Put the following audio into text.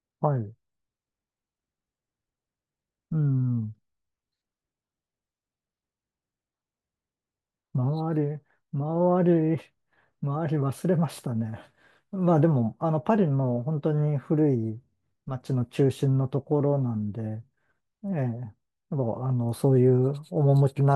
はい、うん、周り、周り、周り忘れましたね。まあでも、あの、パリの本当に古い街の中心のところなんで、ええ、もう、あの、そういう趣のあ